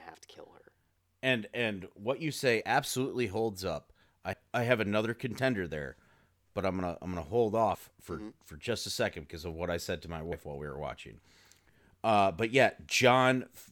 have to kill her. And and what you say absolutely holds up. I I have another contender there but I'm gonna I'm gonna hold off for mm-hmm. for just a second because of what I said to my wife while we were watching. Uh, but yeah, Jon